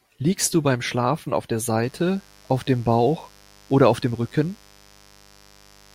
Liegst du beim Schlafen auf der Seite, auf dem Bauch oder auf dem Rücken?